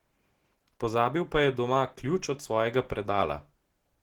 Pozabil pa je doma ključ od svojega predala.